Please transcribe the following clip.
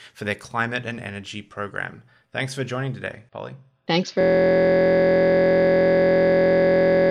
for their Climate and Energy Program. Thanks for joining today, Polly. Thanks very everybody,